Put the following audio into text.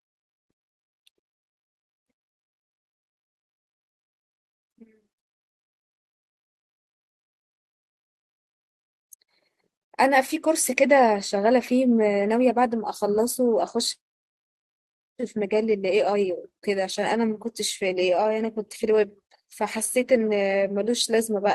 انا في كورس كده شغالة فيه م- ناوية بعد ما اخلصه اخش في مجال ال AI وكده عشان أنا ما كنتش في ال AI أنا كنت في الويب فحسيت إن ملوش لازمة بقى